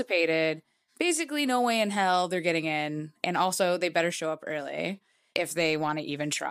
anticipated, basically no way in hell they're getting in. And also, they better show up early if they want to even